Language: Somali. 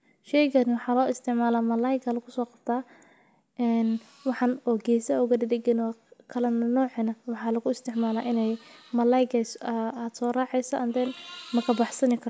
Sheygani waxaa lo isticmala malalayga aya lagu soqabsadha marka makabaxsani karto aithas aya muhiim igu tahay bulshaada